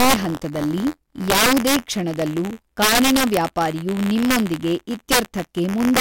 ಈ ಹಂತದಲ್ಲಿ ಯಾವುದೇ ಕ್ಷಣದಲ್ಲೂ, ಕಾರಿನ ವ್ಯಾಪಾರಿಯು ನಿಮ್ಮೊಂದಿಗೆ ಇತ್ಯರ್ಥಕ್ಕೆ